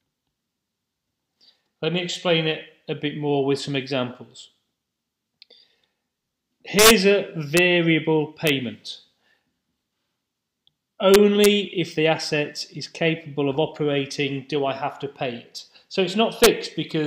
Let me explain it a bit more with some examples. Here's a variable payment only if the asset is capable of operating do I have to pay it. So it's not fixed because